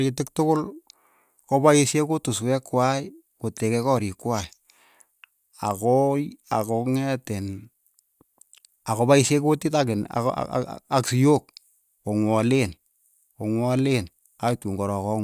taritik tukul ko paishee kutuswek kwai kotekee koriik kwai, akoi akong'eet iin akopaishee kutit ak iin ak siyook, ko ng'waleen, ko ng'waleen akoi tuun ko rook koo